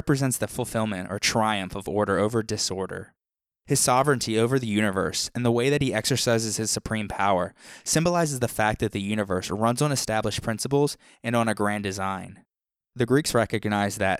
represents the fulfillment or triumph of order over disorder. His sovereignty over the universe and the way that he exercises his supreme power symbolizes the fact that the universe runs on established principles and on a grand design. The Greeks recognized that,